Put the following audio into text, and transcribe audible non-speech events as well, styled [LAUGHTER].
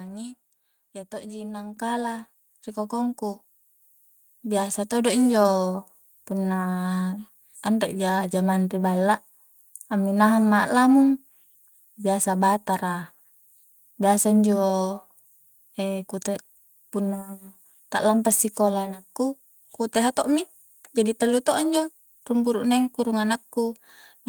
i iya to'ji nangkala i kokongku, bisa todo injo punna anre ja jamang ri balla amminahang ma a'lamung biasa batara biasa injo e ku [UNINTELLIGIBLE] punna ta lampa sikola anakku ku teha to'mi rung burukneng ku rung anakku